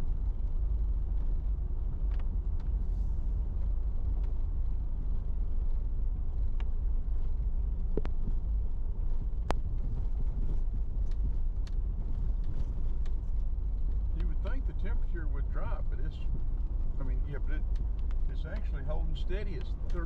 steady is